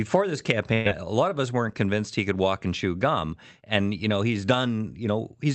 this campaign, a lot of us weren't convinced he could walk and chew gum. And you know, he's done. You know, he's